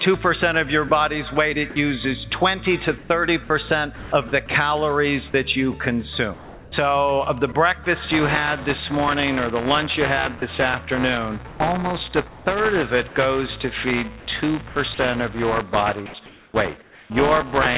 2% of your body's weight, it uses 20 to 30% of the calories that you consume. So, of the breakfast you had this morning or the lunch you had this afternoon, almost a third of it goes to feed 2% of your body's Wait, your brain